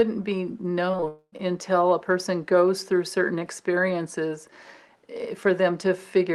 couldn't be known until a person goes through certain experiences eh, for them to figure